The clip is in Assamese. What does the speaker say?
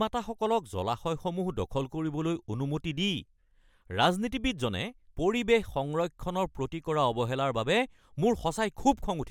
নিৰ্মাতাসকলক জলাশয়সমূহ দখল কৰিবলৈ অনুমতি দি ৰাজনীতিবিদজনে পৰিৱেশ সংৰক্ষণৰ প্ৰতি কৰা অৱহেলাৰ বাবে মোৰ সঁচাই খুউব খং